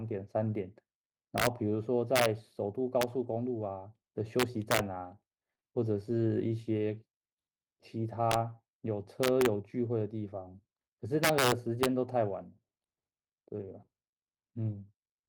点、三点的然后比如说在首都高速公路啊的休息站啊，或者是一些其他有车有聚会的地方，可是那个时间都太晚了对啊，嗯，